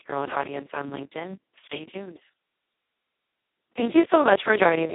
grow an audience on LinkedIn, stay tuned. Thank you so much for joining